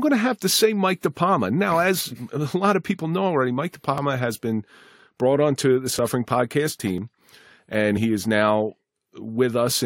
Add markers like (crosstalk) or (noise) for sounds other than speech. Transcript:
going to have to say Mike DePalma. Now, as (laughs) a lot of people know already, Mike DePalma has been brought onto the Suffering Podcast team, and he is now with us